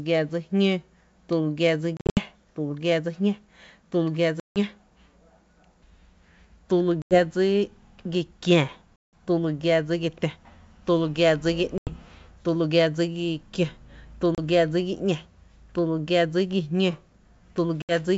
giá dsi jñǿǿ, tü lu giá dsi giaa, tü lu giá dsi jñá, tü lu dsi ñó, tü lu gia dsi giá, tü lu gia dsi gia kiää, tü lu gia dsi gia tö, tü lu gia dsi gia tü lu gia dsi gia kió, tü gia dsi gia ‘ñá, tü lu gia dsi gia jñǿǿ, tü lu dsi